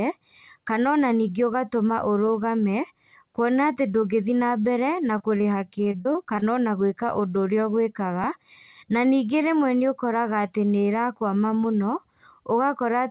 kana ona ningĩ ũgatũma ũrũgame. Kwona atĩ ningĩ ndũngĩthiĩ na mbere na kũrĩha kĩndũ kana ona gwĩka ũndũ ũrĩa ũgwĩkaga. Na ningĩ rĩmwe nĩ ũkoraga atĩ nĩ ĩrakwama mũno, ũgakora